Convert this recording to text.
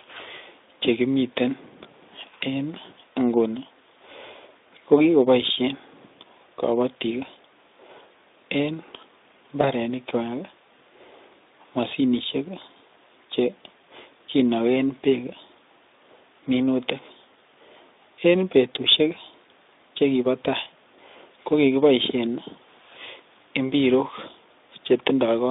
Che kimiten en nguni ko ki boisien kabatik en mbarenikwak mashinisiek Che kinogen bek minutik en betusiek Che kibo tai ko kiboisien mpirok Che tindoi